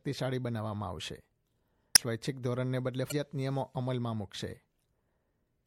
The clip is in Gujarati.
શક્તિશાળી બનાવવામાં આવશે સ્વૈચ્છિક ધોરણને બદલે ફરજિયાત નિયમો અમલમાં મૂકશે